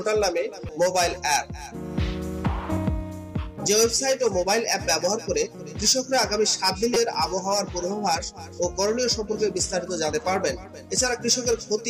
portal নামে mobile app যে website ও মোবাইল অ্যাপ ব্যবহার করে কৃষকরা আগামী সাত দিনের আবহাওয়ার পূর্বাভাস ও করণীয় সম্পর্কে বিস্তারিত জানতে পারবেন এছাড়া কৃষকের ক্ষতি